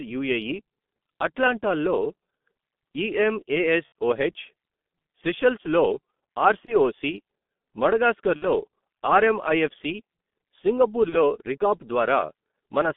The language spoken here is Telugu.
యుఏఇ, అట్లాంటాల్లో ఇఎంఏఎస్ఓహెచ్, సిషెల్స్ లో ఆర్ సిఓసి, మడగాస్కర్లో ఆర్ఎంఐఎఫ్ సి, సింగపూర్ లో రికాప్ ద్వారా మన